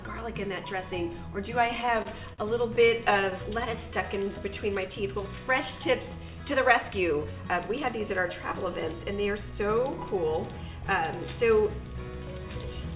garlic in that dressing? Or do I have a little bit of lettuce stuck in between my teeth? Well, fresh tips to the rescue. Uh, we had these at our travel events, and they are so cool. Um, so it's just